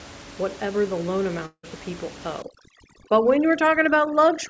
whatever the loan amount that the people owe. But when you're talking about luxury